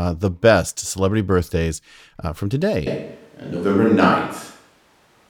uh, the best celebrity birthdays uh, from today, uh, November 9th.